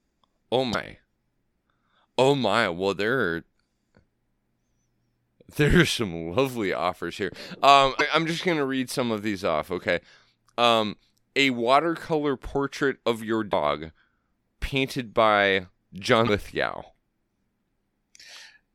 Oh my. Oh my. Well, there are there are some lovely offers here. Um, am just gonna read some of these off, okay? Um, a watercolor portrait of your dog, painted by John Lithgow.